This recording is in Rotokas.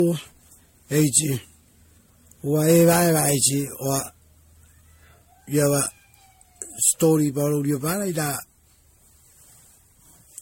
eisi uva eva oa iava siposipoavoi ra